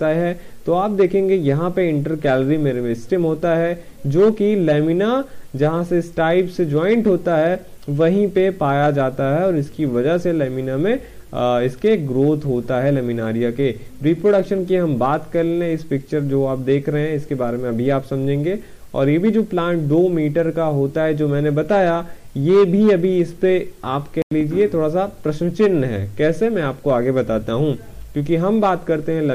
है तो आप देखेंगे यहाँ पे इंटर कैलरी में होता है जो कि लेमिना जहाँ से स्टाइप से ज्वाइंट होता है वहीं पे पाया जाता है और इसकी वजह से लेमिना में आ, इसके ग्रोथ होता है लेमिनारिया के रिप्रोडक्शन की हम बात कर लें इस पिक्चर जो आप देख रहे हैं इसके बारे में अभी आप समझेंगे और ये भी जो प्लांट दो मीटर का होता है जो मैंने बताया ये भी अभी इस पर आप कह लीजिए थोड़ा सा प्रश्न चिन्ह है कैसे मैं आपको आगे बताता हूँ क्योंकि हम बात करते हैं